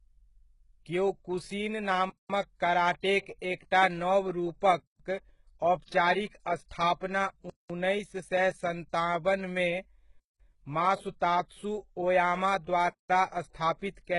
Kyokushin नामक कराटेक एकटा नव रूपक औपचारिक स्थापना उन्नैस सए सताबनमे मासुतात्सु ओयामा द्वारा स्थापित